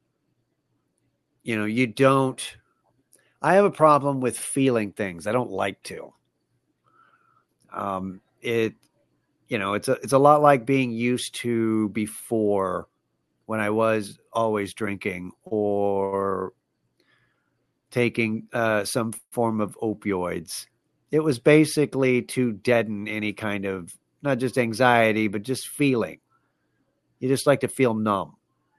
you know, you don't. I have a problem with feeling things. I don't like to. Um, it, you know, it's a it's a lot like being used to before when I was always drinking or taking uh, some form of opioids. It was basically to deaden any kind of not just anxiety, but just feeling. You just like to feel numb.